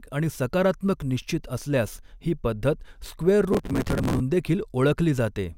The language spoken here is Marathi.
आणि सकारात्मक निश्चित असल्यास ही पद्धत स्क्वेअर रूट मेथड म्हणून देखील ओळखली जाते.